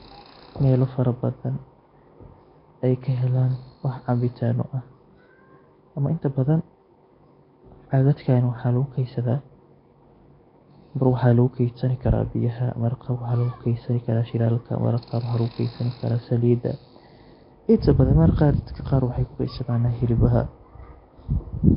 xoolo farabadhan ay kahelaan wax cabitaano aah ama inta badhan caadadkan waxa laqu keysadha; mar waxa laqu keysdha biyaha, mar waxa laqukeysadha shidhalka, mar qaar waxa laqukasadhan karaa saliida, inta badhan daad qaar waxkukedsdhana hilibaha